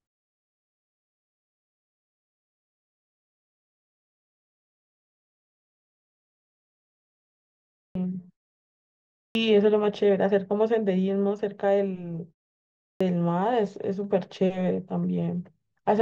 Sí. Sí, eso es lo más chévere, hacer como senderismo cerca del, del mar es, es súper chévere también. Hace